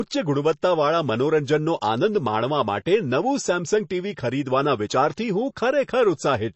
ઉચ્ચ ગુણવત્તાવાળા મનોરંજનનો આનંદ માણવા માટે નવું સેમસંગ ટીવી ખરીદવાના વિચારથી હું ખરેખર ઉત્સાહિત